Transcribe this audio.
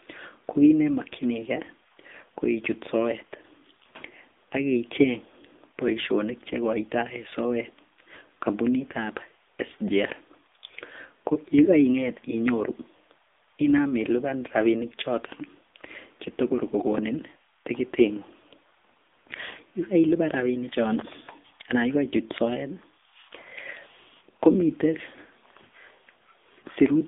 ko kit nemokyingee ko ichut soet ak icheng boisionik chekotoi en soet kampunit ab cs] standard gauge railway ko yekeing'et inyoru inam ilipan rapinik choton chetokor kokonin tikitit ng'ung yekeilipan rapinik chon anan yekeichut soet ih komiten sirutyet